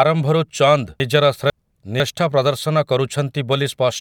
ଆରମ୍ଭରୁ ଚନ୍ଦ୍ ନିଜର ଶ୍ରେଷ୍ଠ ପ୍ରଦର୍ଶନ କରୁଛନ୍ତି ବୋଲି ସ୍ପଷ୍ଟ